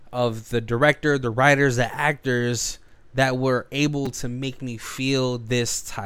of the director, the writers, the actors that were able to make me feel this type